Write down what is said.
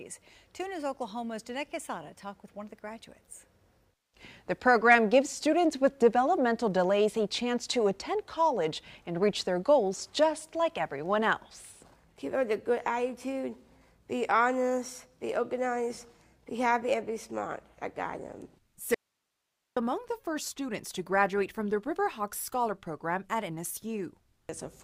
Tune Oklahoma's Danette Quesada talked with one of the graduates. The program gives students with developmental delays a chance to attend college and reach their goals just like everyone else. Keep up the good attitude, be honest, be organized, be happy and be smart I got him. Sarah among the first students to graduate from the Riverhawks Scholar Program at NSU. It's a